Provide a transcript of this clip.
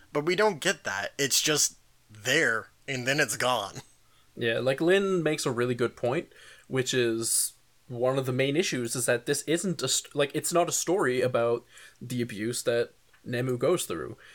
But we don't get that. It's just there and then it's gone. Yeah, like Lynn makes a really good point, which is one of the main issues is that this isn't just like it's not a story about the abuse that Nemu goes through.